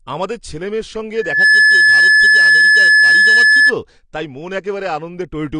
আমাদের ছেলেমেয়ের সঙ্গে দেখা করতে ভারত থেকে আমেরিকায় পাড়ি জমাচ্ছি তো, তাই মন একেবারে আনন্দে